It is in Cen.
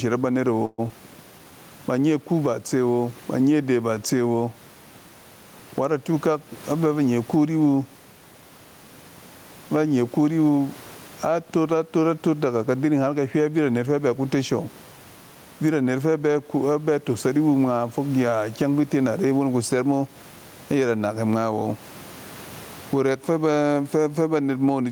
shɛrɛp banet awo, bat se wo, wɛt atuk kak, ba bɛ b aba nye iku ariwu, ban ye ku riwu, a tot, a tot daga kɛdiding har kahywe vita net fɛ bɛ ku te show, vita net fɛ bɛ ku-abɛ tos ariwu ngma fok ya ikyɛng fi ten a re won in ku sɛɛt mo ayɛt anake ngma wo. kurɛk fɛ ba-fɛ banet moon